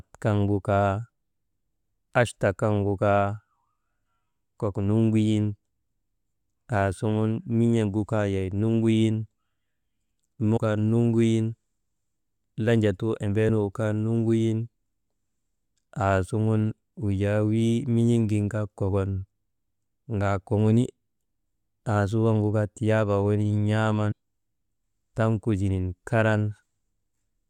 kaŋgu kaa, achta kaŋgu kaa, kok nuŋguyin, muŋguyin, aasuŋun min̰ek gu kaa yoy nuŋguyin, kaa nuŋuyin, landjatuu embeenugu kaa nuŋuyin, aasuŋun wii min̰iŋin kaa kokon gaakoŋoni aasu waŋgu kaa tiyaabaa weniinu n̰aaman taŋ kujinin karan,